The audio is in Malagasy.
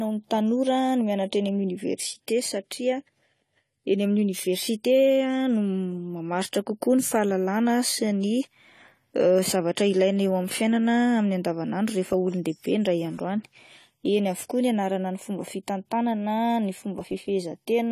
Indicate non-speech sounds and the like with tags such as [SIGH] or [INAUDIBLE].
tanora ny mianatra eny amin'ny oniversite satria eny amin'ny oniversite ah no m-mamaritra kokoa ny fahalalana sy ny [HESITATION] zavatra ilaina eo amin'ny fiainana andavan'andro rehefa olon-dehibe indray andro any, eny avokoa no hianarana ny fomba fitantanana ny fomba fifehezan-tena